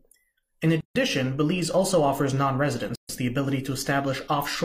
In addition, Belize also offers nonresidents the ability to establish offshore